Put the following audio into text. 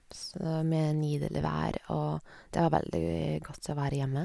sånå Med nydelig vær, og det var veldig godt å være hjemme.